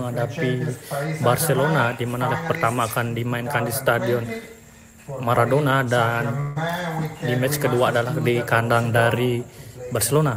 menghadapi Barcelona di mana leg pertama akan dimainkan di stadion Maradona dan di match kedua adalah di kandang dari Barcelona.